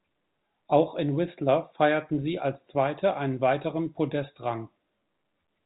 Auch in Whistler feierten sie als Zweite einen weiteren Podestrang.